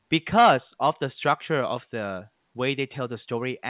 because of the structure of the way they tell the story